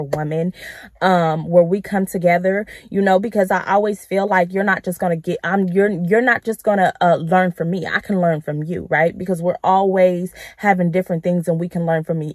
women um, where we come together, you know, because I always feel like you're not just going to get, I'm, you're, you're not just going to uh, learn from me. I can learn from you, right? Because we're always having different things and we can learn from